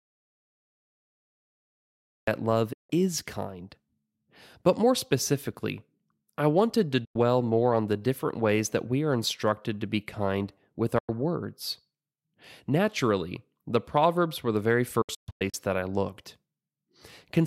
would that love is kind. But more specifically, I wanted to dwell more on the different ways that we are instructed to be kind with our words. Naturally, the Proverbs were the very first place that I looked.